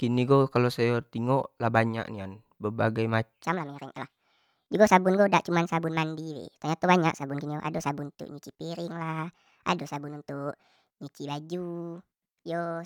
kini ko kalo sayo tengok lah banyak nian, berbagai macam lah merk, jugo sabun ko dak cuma sabun mandi be ternyato banyak sabun kini ko ado sabun tu nyuci piring lah, ado sabun untuk nyuci baju, yo